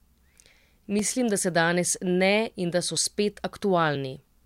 Mislim, da se danes ne in da so spet aktualni.